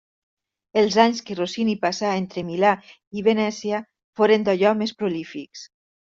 Els anys que Rossini passà entre Milà i Venècia foren d'allò més prolífics.